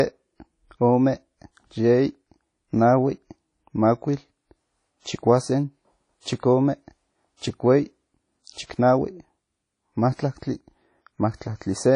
ome yei nahui makuil chikusen chikome chikhuei chiknahui matlatli matlatli se